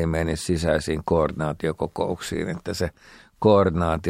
mene sisäisiin koordinaatiokokouksiin, että se koordinaatio